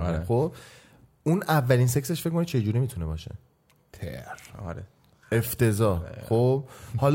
آره. خب اون اولین سکسش فکر کنی چه جوری میتونه باشه تر آره افتضاح خب حالا